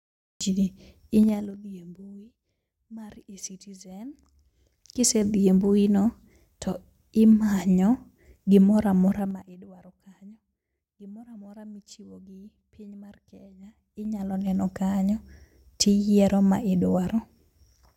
tiyo tijni. Inyalo dhi e mbui mae e-Citizen. Kise dhi e mbui no, to imanyo gimora mora ma idwaro kanyo. Gimoramora ma ichiwo gi piny mar Kenya inyalo neno kanyo tiyiero ma idwaro.